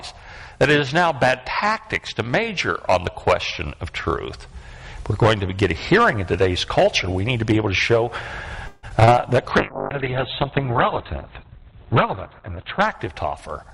that it is now bad tactics to major on the question of truth we're going to get a hearing in today's culture, we need to be able to show uh, that Christianity has something relative, relevant and attractive to offer.